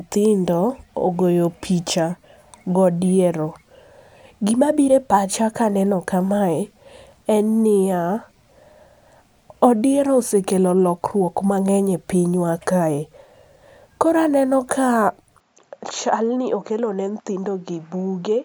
nyithindo ogoyo picha godiero. Gimabiro e pacha kaneno kamae, en niya, odiero osekelo lokruok mang'eny e pinywa kae, koro aneno ka chalni okelo ne nyithindogi buge